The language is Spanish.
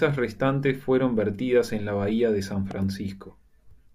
restantes fueron vertidas en la bahía de San Francisco.